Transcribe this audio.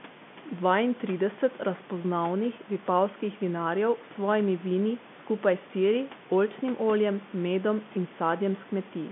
Dvaintrideset razpoznavnih vipavskih vinarjev s svojimi vini skupaj s siri, oljčnim oljem, medom in sadjem s kmetij.